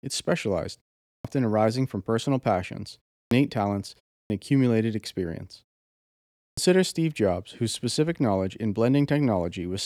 it's specialized, often arising from personal passions, innate talents, and accumulated experience. Consider Steve Jobs, whose specific knowledge in blending technology with